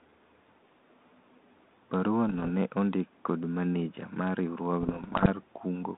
barua no ne ondik kod maneja mar riwruogno mar kungo